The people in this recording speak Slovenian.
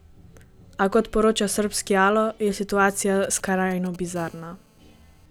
A kot poroča srbski Alo, je situacija skrajno bizarna.